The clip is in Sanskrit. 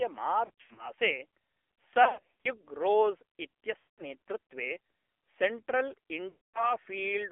मार्च्मासे, सर् ह्युग् रोस् इत्यस्य नेतृत्वे, सेण्ट्रल्इण्डियाफ़ील्ड्फ़ोर्स्